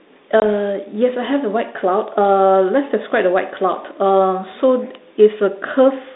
uh yes I have the white cloud uh let's describe the white cloud uh so it's a curve